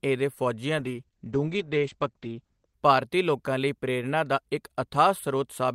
ਦੇ ਫੌਜੀਆਂ ਦੀ ਡੂੰਘੀ ਦੇਸ਼ਭਗਤੀ ਭਾਰਤੀ ਲੋਕਾਂ ਲਈ ਪ੍ਰੇਰਣਾ ਦਾ ਇਕ ਅਥਾਹ ਸਰੋਤ ਸਾਬਿਤ